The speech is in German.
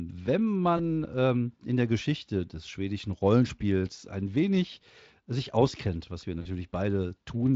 wenn man ähm, in der Geschichte des schwedischen Rollenspiels ein wenig sich auskennt, was wir natürlich beide tun,